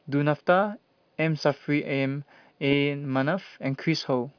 Du Nanfa M Saffri Am A Manaf and Chris Ho